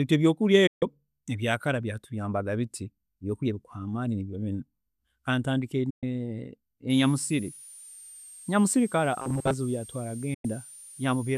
baitu ebyokurya ebya kara byatuyambaga biti, ebyokurya ebikuha amaani nibyo binu. Kantandike n'enyamusiri, enyamusiri kara omukazi obu yatwaaraga enda yamubeeraga